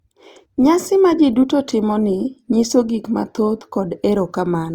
Nyasi ma ji duto timo ni nyiso gik mathoth kod erokamano,